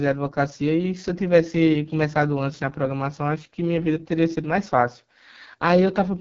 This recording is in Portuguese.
advocacia. E se eu tivesse começado antes na programação, acho que minha vida teria sido mais fácil. Aí eu tava